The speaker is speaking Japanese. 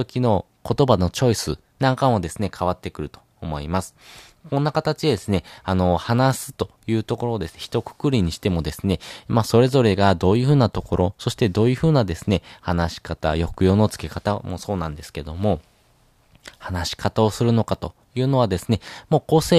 時の言葉のチョイスなんかもですね、変わってくると思います。こんな形でですね、あの、話すというところをですね、一括りにしてもですね、まあ、それぞれがどういうふうなところ、そしてどういうふうなですね、話し方、抑揚のつけ方もそうなんですけども、話し方をするのかというのはですね、もう個性